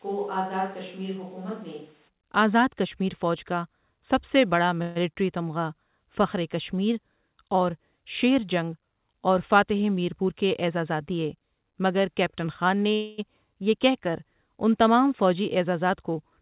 کو آزاد کشمیر حکومت نے آزاد کشمیر فوج کا سب سے بڑا ملٹری تمغا فخرے کشمیر اور شیر جنگ اور فاتح میرپور کے عزازات دیے مگر کیپٹن خان نے یہ کہہ کر ان تمام فوجی اعزازات کو